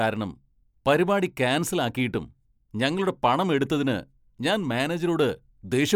കാരണം പരിപാടി ക്യാൻസൽ ആക്കിയിട്ടും ഞങ്ങളുടെ പണം എടുത്തതിന് ഞാൻ മാനേജരോട് ദേഷ്യപ്പെട്ടു.